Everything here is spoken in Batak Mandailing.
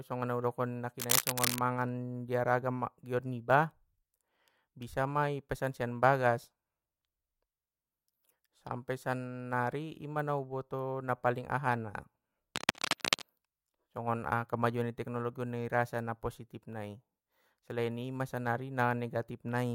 songon nau dokon nakkinan i songon mangan diaragam giot niba, bisa mai i pesan sian bagas, sampe sannari ima nauboto na paling ahana, songon kemajuan ni teknologion nai rasa na positifnai, selaini ma sannari na negatifnai.